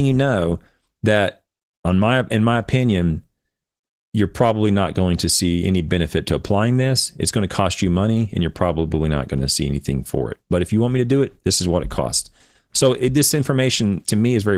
you know that on my in my opinion, you're probably not going to see any benefit to applying this. It's going to cost you money and you're probably not going to see anything for it. But if you want me to do it, this is what it costs. So it, this information to me is very